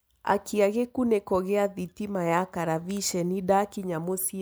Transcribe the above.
akĩa gikuniko gia thitima ya karavĩshenĩ ndakĩnya mũcĩĩ